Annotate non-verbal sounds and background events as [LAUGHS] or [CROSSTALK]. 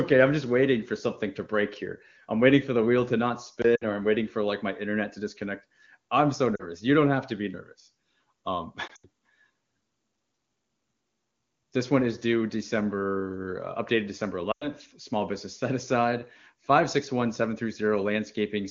Okay, I'm just waiting for something to break here. I'm waiting for the wheel to not spin, or I'm waiting for like my internet to disconnect. I'm so nervous. You don't have to be nervous. Um, [LAUGHS] this one is due December, uh, updated December 11th. Small business [LAUGHS] set aside five six one seven three zero landscaping